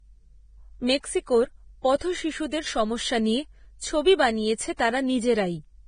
মেক্সিকোর পথশিশুদের সমস্যা নিয়ে, ছবি বানিয়েছে তারা নিজেরাই